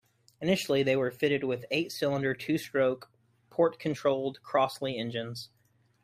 Initially they were fitted with eight-cylinder two-stroke, port-controlled Crossley engines.